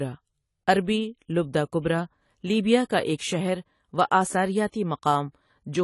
عربی لبدة الكبرى لیبیا کا ایک شہر و آثاریاتی مقام جو